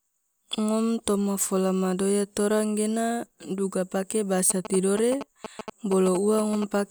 ngom toma fola madoya tora engena duga pake bahasa tidore, bolo ua ngom pake